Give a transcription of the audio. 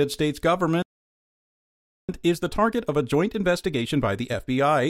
States government, is the target of a joint investigation by the FBI